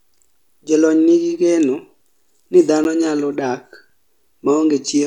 Jolony nigi geno ni dhano nyalo dak maonge chiemo